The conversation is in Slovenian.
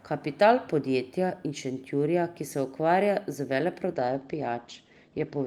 Kapital podjetja iz Šentjurja, ki se ukvarja z veleprodajo pijač, je